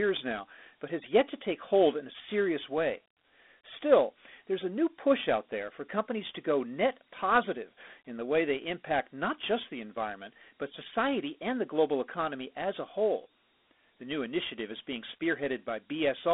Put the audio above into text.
years now, but has yet to take hold in a serious way. Still, there's a new push out there for companies to go net positive in the way they impact not just the environment, but society and the global economy as a whole. The new initiative is being spearheaded by BSR,